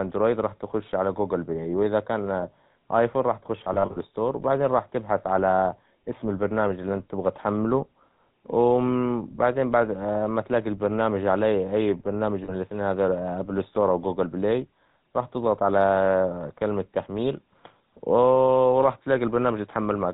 أندرويد راح تخش على جوجل بلآى ، إذا كان أيفون راح تخش على الآب ستور وبعدين راح تبحث على اسم البرنامج الى أنت تبغى تحمله ، و ام- وبعدين أما تلاقى البرنامج عليه أى برنامج الأثنين هادا اللآب ستور أو الجوجل بلآى ، راح تظغط على كلمة تحميل، و راح تلاقى البرنامج أتحمل معاك